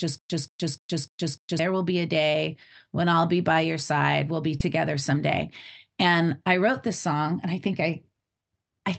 there will be a day when I'll be by your side. We'll be together someday. And I wrote this song, and I think I. I